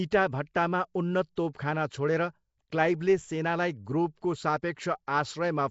इँटा भट्टामा उन्नत तोपखाना छोडेर, क्लाइभले सेनालाई ग्रोभको सापेक्ष आश्रयमा